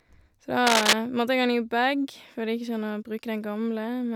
Så da måtte jeg ha ny bag, for det gikk ikke an å bruke den gamle, men...